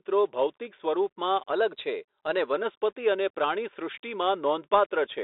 ક્ષેત્રો ભૌતિક સ્વરૂપમાં અલગ છે અને વનસ્પતિ અને પ્રાણીસૃષ્ટિમાં નોંધપાત્ર છે.